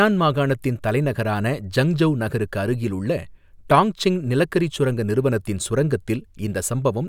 Henan மாகாணத்தின் தலைநகரான Zhengzhou நகருக்கு அருகில் உள்ள டாங்க்சிங் நிலக்கரிச் சுரங்க நிறுவனத்தின் சுரங்கத்தில் இந்தச் சம்பவம்